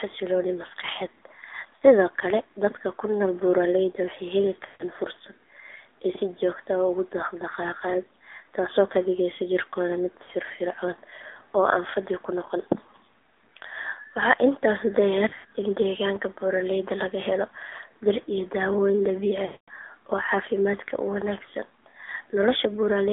xasilooni maskaxeed. Sidoo kale dadka ku nool buuraleyda waxay heli karaan fursad ay si joogto ah ugu dhaq-dhaqaaqaan taasoo ka dhigaysa jirkooda mid firfircoon oo aan fadhi ku noqon. Waxaa intaas dheer in deegaanka buuraleyda laga helo dhir iyo daawooyin dabiici oo caafimaadka u wanaagsan. Nolosha buuraleyda